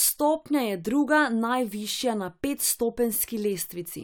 Stopnja je druga najvišja na petstopenjski lestvici.